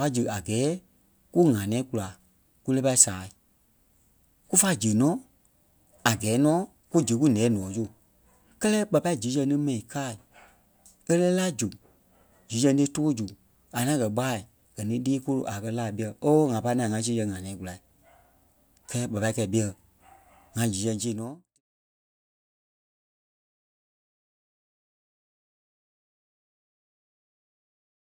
zi a gɛɛ kú ŋa nɛ̃ɛ kula ku lɛ́ɛ pâi sâai. Kúfa zi nɔ a gɛɛ nɔ ku zi ku nɛ́ɛ ǹɔɔ zu kɛlɛ ɓa pâi zi zɛŋ tí mɛi kâai é lɛ́ɛ la zu zi zɛŋ tí e tɔɔ zu a naa kɛ́ ɓâa gɛ ni ílîi kolo a kɛ́ laa ɓîɛ oooo ŋa pâi naa ŋa sii sɛŋ ŋa nɛ̃ɛ kula. Kɛ́ɛ ɓa pâi kɛ̂i ɓîɛ ŋa sii sɛŋ zi nɔ tina è ɓá or tuɛ-tina è ɓá. A pɔri kɛ̂i leŋ nyaŋ gáa a Ɣâla wɔ̂ wala wala laai berei zi zɛŋ tí ɓa zi la